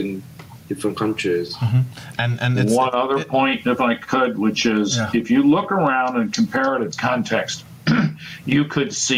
different countries. Mm-hmm. And and one other it, point, if I could, which is yeah. if you look around in comparative context, you could see